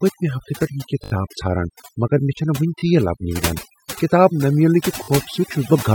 پٔتمہ ہفتہٕ پیٚٹھٕ یہ کتاب ژھاران مگر مےٚ چھنہٕ وٕنہ تہ یہ لبنہٕ یوان۔ کتاب نہٕ ملنہٕ کہ خوفہٕ سۭتۍ چھس بہٕ